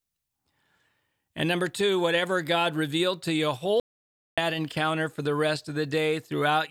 And number two, whatever God revealed to you, hold that encounter for the rest of the day, throughout